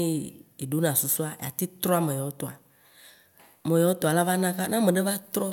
eɖona susua, atem atrɔ ame ya wo tɔa. Me ya wo tɔ la va na kaka ne ameɖe va tro